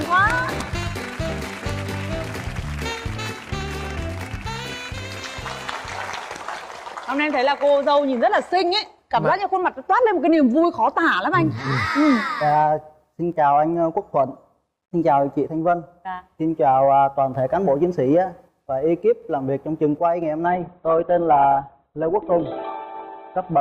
quá Hôm nay thấy là cô dâu nhìn rất là xinh ấy Cảm dạ. giác như khuôn mặt toát lên một cái niềm vui khó tả lắm anh ừ. Ừ. ừ. À, Xin chào anh ờ, Quốc Thuận, xin chào chị Thanh Vân, à. xin chào à, toàn thể cán bộ chiến sĩ và ekip làm việc trong trường quay ngày hôm nay. Tôi tên là Lê Quốc Tùng, cấp bậc